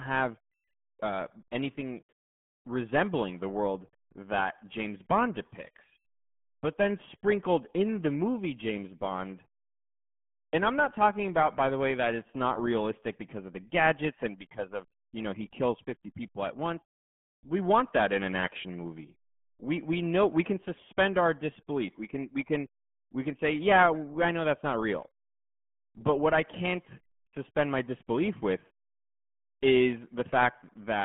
have uh, anything resembling the world that James Bond depicts. But then sprinkled in the movie James Bond, and I'm not talking about, by the way, that it's not realistic because of the gadgets and because of you know he kills 50 people at once. We want that in an action movie we we know we can suspend our disbelief. We can we can we can say, yeah, I know that's not real. But what I can't suspend my disbelief with is the fact that